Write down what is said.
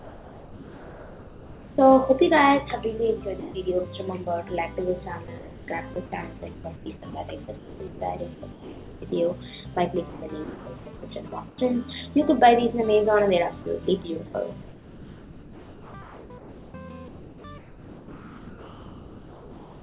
So hope you guys have really enjoyed these videos. Remember to like to this channel and subscribe to this channel so you can see similar types of research that are in this video by clicking the link below the description box. Friends, you could buy these in Amazon and they're absolutely beautiful.